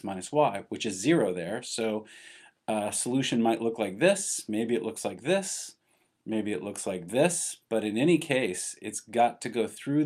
minus y, which is 0 there. So a uh, solution might look like this, maybe it looks like this, maybe it looks like this, but in any case, it's got to go through